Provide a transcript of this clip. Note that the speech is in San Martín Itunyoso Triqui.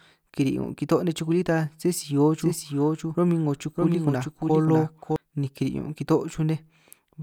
kiri' kitoo' nej xuku lí ta, sé si hio xuj ro'min 'ngo chuku lí ku'naj kolo ni kiri' ñun' kitoo' xuj nej,